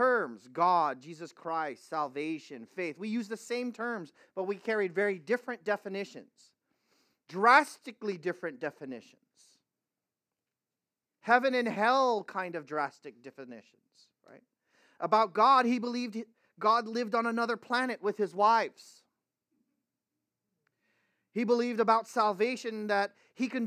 terms God, Jesus Christ, salvation, faith. We use the same terms, but we carried very different definitions, drastically different definitions. Heaven and hell kind of drastic definitions, right? About God, he believed God lived on another planet with his wives. He believed about salvation that he can